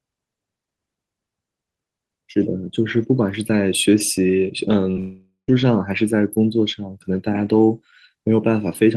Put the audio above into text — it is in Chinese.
是的，就是不管是在学习，嗯，术上还是在工作上，可能大家都没有办法非